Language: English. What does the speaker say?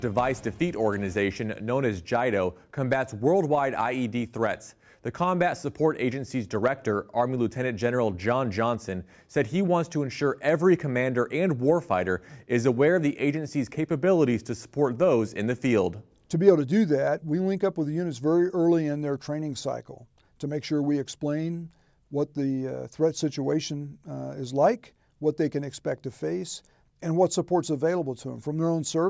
Device Defeat Organization, known as JIEDDO, combats worldwide IED threats. The Combat Support Agency's director, Army Lieutenant General John Johnson, said he wants to ensure every commander and warfighter is aware of the agency's capabilities to support those in the field. To be able to do that, we link up with the units very early in their training cycle to make sure we explain what the uh, threat situation uh, is like, what they can expect to face, and what support's available to them from their own service